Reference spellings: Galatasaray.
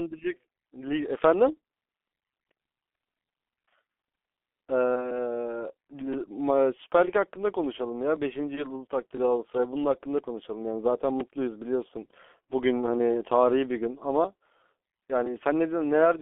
değerlendirecek... Lig... Efendim? Ee, li- ma- Süper Lig hakkında konuşalım ya. Beşinci yıldızı taktı Galatasaray. Bunun hakkında konuşalım. Yani zaten mutluyuz biliyorsun. Bugün hani tarihi bir gün ama yani sen ne, neler